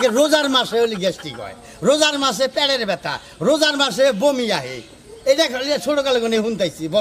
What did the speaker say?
রোজার মাসে হলে গ্যাস্ট্রিক হয় রোজার মাসে প্যাডের ব্যথা রোজার মাসে বমি আহে এটা খালি ছোটকাল গন্ডে শুনতেছি বড়